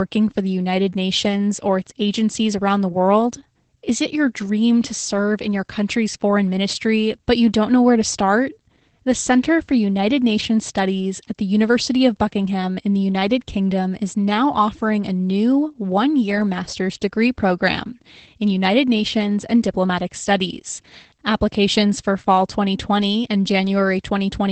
working for the United Nations or its agencies around the world? Is it your dream to serve in your country's foreign ministry, but you don't know where to start? The Center for United Nations Studies at the University of Buckingham in the United Kingdom is now offering a new one year master's degree program in United Nations and Diplomatic Studies. Applications for fall 2020 and January 2021